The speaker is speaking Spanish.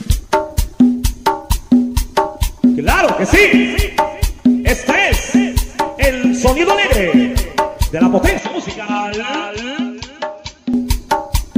¡Claro que sí! Este es el sonido libre de la potencia musical.